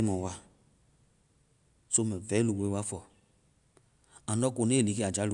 mɔ wa. So mbɛ vɛi luwoe wa fɔ. Andɔ konei liikɛ a ja